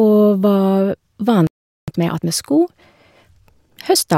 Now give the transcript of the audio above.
Og var vant med at vi sko høste.